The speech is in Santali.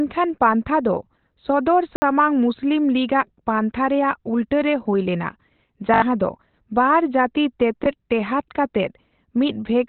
ᱮᱱᱠᱷᱟᱱ, ᱯᱟᱱᱛᱷᱟ ᱫᱚ ᱥᱚᱫᱚᱨᱥᱟᱢᱟᱝ ᱢᱩᱥᱞᱤᱢ ᱞᱤᱜᱽ ᱟᱜ ᱯᱟᱱᱛᱷᱟ ᱨᱮᱭᱟᱜ ᱩᱞᱴᱟᱹ ᱨᱮ ᱦᱳᱭ ᱞᱮᱱᱟ, ᱡᱟᱦᱟᱸ ᱫᱚ ᱵᱟᱨᱼᱡᱟᱹᱛᱤ ᱛᱮᱛᱮᱫ ᱴᱮᱸᱦᱟᱰ ᱠᱟᱛᱮᱫ ᱢᱤᱫ ᱵᱷᱮᱜᱟᱨ